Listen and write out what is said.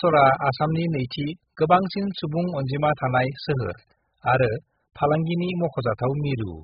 आसामनि नैथि गोबांसिन सुबुं अनजिमा थानाय सोहोर आरो फालांगिनि मख'जाथाव मिरु।